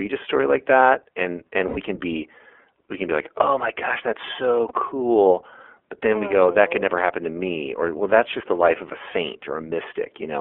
read a story like that and and we can be we can be like, oh my gosh, that's so cool but then we go, that could mm. never happen to me, or well, that's just the life of a saint or a mystic, you know.